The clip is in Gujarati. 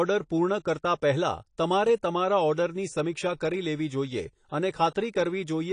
ઑર્ડર પૂર્ણ કરતા પહેલા, તમારે તમારા ઑર્ડરની સમીક્ષા કરી લેવી જોઇએ અને ખાતરી કરવી જોઇએ